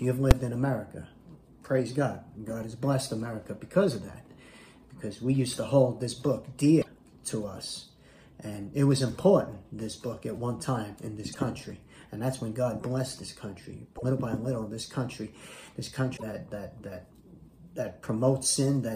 you've lived in America, praise God. God has blessed America because of that. Because we used to hold this book dear to us. And it was important, this book, at one time in this country. And that's when God blessed this country. little by little, this country, this country that, that, that that promotes sin, that,